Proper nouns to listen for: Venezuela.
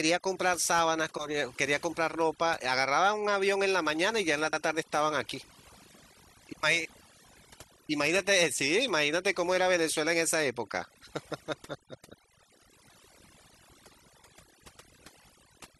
quería comprar sábanas, corría- quería comprar ropa, agarraban un avión en la mañana y ya en la tarde estaban aquí. Imagi- Imagínate, eh, sí, imagínate cómo era Venezuela en esa época.